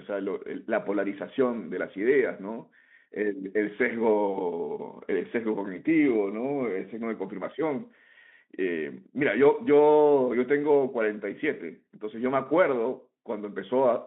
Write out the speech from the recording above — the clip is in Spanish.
sea, lo- el- la polarización de las ideas, ¿no? El, el sesgo, el sesgo cognitivo, ¿no? El sesgo de confirmación. Eh, mira, yo, yo, yo tengo 47. entonces yo me acuerdo cuando empezó a,